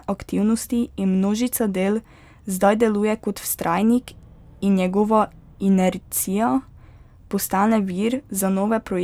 aktivnosti in množica del zdaj deluje kot vztrajnik in njegova inercija postane vir za nove